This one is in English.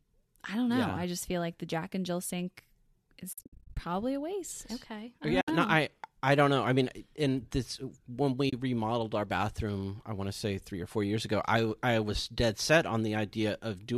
I don't know. Yeah. I just feel like the Jack and Jill sink is probably a waste. Okay. yeah. Know. No, I I don't know. I mean, in this when we remodeled our bathroom, I want to say three or four years ago, I I was dead set on the idea of